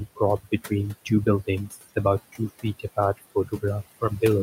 propped between two buildings about two feet apart photographed from below.